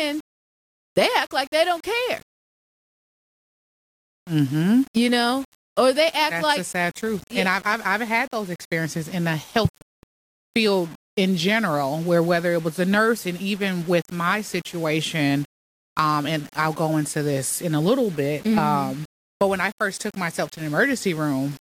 in they act like they don't care Mm-hmm. You know, or they act That's like the sad truth. Yeah. And I've, I've I've had those experiences in the health field in general, where whether it was a nurse and even with my situation, um, and I'll go into this in a little bit. Mm-hmm. Um, but when I first took myself to an emergency room,